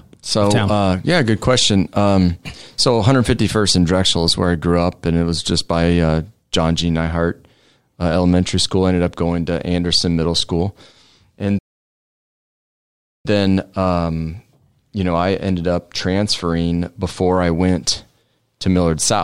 So uh, yeah, good question. Um, so 151st and Drexel is where I grew up, and it was just by uh, John G. Neihardt uh, Elementary School. I ended up going to Anderson Middle School, and then um, you know I ended up transferring before I went to Millard